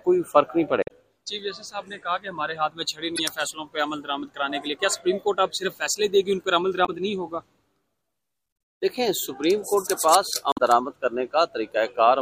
कोई फ़र्क नहीं पड़ेगा चीफ जस्टिस साहब ने कहा कि हमारे हाथ में छड़ी नहीं है फैसलों पर अमल दरामद कराने के लिए क्या सुप्रीम कोर्ट अब सिर्फ फैसले देगी उन पर अमल दरामद नहीं होगा देखें सुप्रीम कोर्ट के पास दरामद करने का तरीक़ाकार